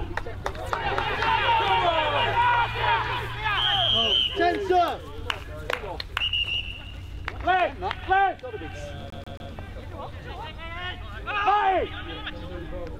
on, Paul! Sensor! Left! Left! Hey!